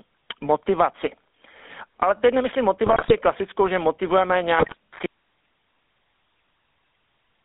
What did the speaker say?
motivaci. Ale teď nemyslím motivaci klasickou, že motivujeme nějakými